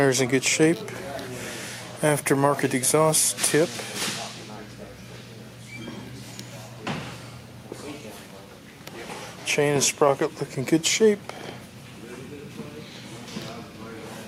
in good shape aftermarket exhaust tip. Chain and sprocket look in good shape.